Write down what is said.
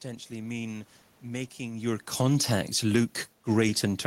potentially mean making your contacts look great internally.